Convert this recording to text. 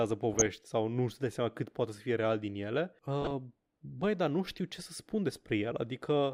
povești sau nu știu de seama cât poate să fie real din ele. Uh, băi, dar nu știu ce să spun despre el, adică